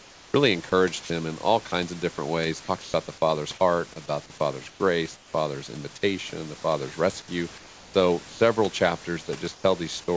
really encouraged him in all kinds of different ways. Talks about the Father's heart, about the Father's grace, the Father's invitation, the Father's rescue. So, several chapters that just tell these